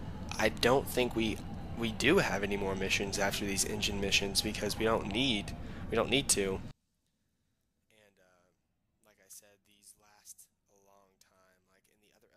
I don't think we we do have any more missions after these engine missions because we don't need we don't need to and uh, like I said, these last a long time. Like in the other